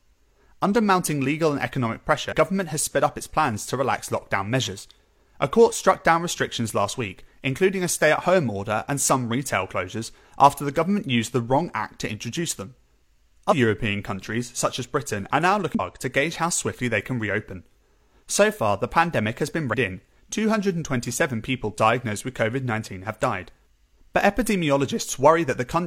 Under mounting legal and economic pressure, government has sped up its plans to relax lockdown measures. A court struck down restrictions last week, including a stay at home order and some retail closures after the government used the wrong act to introduce them. European countries, such as Britain, are now looking Prague to gauge how swiftly they can reopen. So far, the pandemic has been in. 227 people diagnosed with COVID 19 have died. But epidemiologists worry that the country